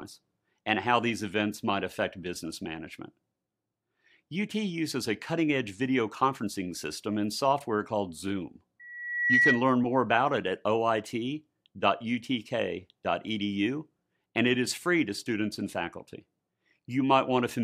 and how these events might affect business management. UT uses a cutting edge video conferencing system and software called Zoom. You can learn more about it at oit.utk.edu, and it is free to students and faculty you might want to